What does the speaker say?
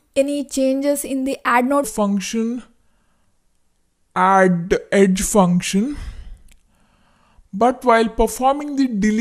any changes in the add node function add edge function but while performing the delete